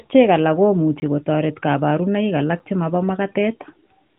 Kerichek alak komuch kotoret kabarunoik alak chemobo magatet